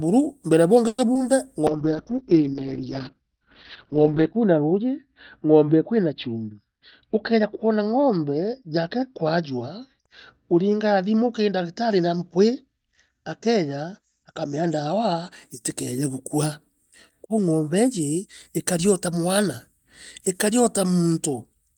buru mbere e bungi bunthe, ngombe eku iina iria ngombe eku na ruuji, ngombe eku ina chumbi. Ukeeja kwena ngombe, jaaka ikwajua, uringaa thimu ki ndagitari na mpwii akeje, akamea ndaawa itikeeje gukua. Kwou ngombe iiji, ikari o ta mwana, ikari o ta muuntu,